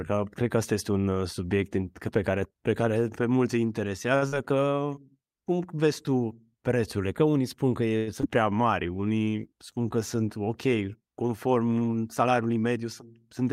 că cred că asta este un uh, subiect pe care, pe care pe mulți îi interesează, că cum vezi tu prețurile, că unii spun că sunt prea mari, unii spun că sunt ok, conform salariului mediu sunt, suntem